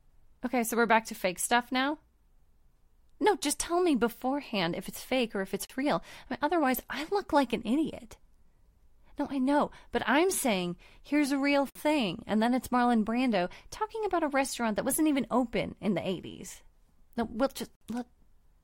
Okay, so we're back to fake stuff now? No, just tell me beforehand if it's fake or if it's real. I mean, otherwise, I look like an idiot. No, I know, but I'm saying here's a real thing. And then it's Marlon Brando talking about a restaurant that wasn't even open in the 80s. No, we'll just let,